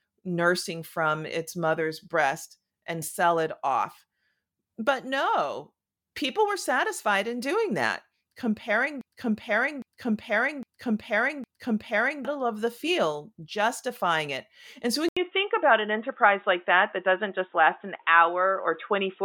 nursing from its mother's breast and sell it off? But no, people were satisfied in doing that. Comparing chattel of the field, justifying it. And so when you think about an enterprise like that, that doesn't just last an hour or 24